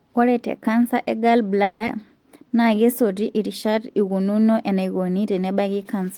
ore tecanser egallbladder, na kesoti irishat ikununo enaikoni tenebaaki canser.